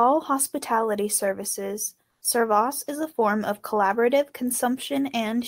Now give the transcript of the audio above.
all hospitality services, Servas is a form of collaborative consumption and